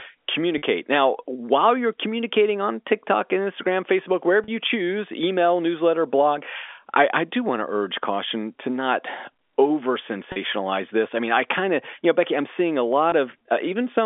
communicate. Now, while you're communicating on TikTok and Instagram, Facebook, wherever you choose, email, newsletter, blog, I, I do want to urge caution to not over sensationalize this. I mean, I kind of, you know, Beckie, I'm seeing a lot of uh, even